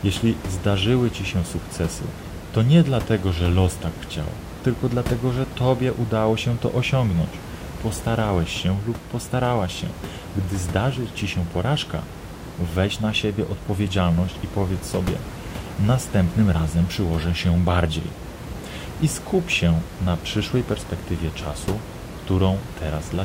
Jeśli zdarzyły ci się sukcesy, to nie dlatego, że los tak chciał, tylko dlatego, że tobie udało się to osiągnąć. Postarałeś się lub postarałaś się. Gdy zdarzy ci się porażka, weź na siebie odpowiedzialność i powiedz sobie: Następnym razem przyłożę się bardziej. I skup się na przyszłej perspektywie czasu, którą teraz dla